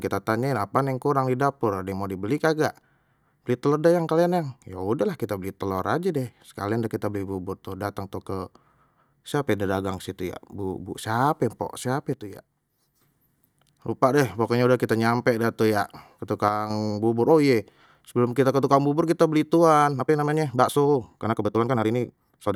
kita tanyain apaan yang kurang di dapur da mau dibeli kagak, beli telor deh yang sekalian yang, ya udah kita begitu telor aje deh sekalian deh kita beli bubur kalian tuh dateng tu siape da dagang disitu ya bu bu siape pok siape tu ya, lupa deh pokoknya udah kita nyampe lihat tuh ya tukang bubur oh iye sebelum kita ke tukang bubur kita beli ituan ape namenye bakso, karena kebetulan kan hari ini saudara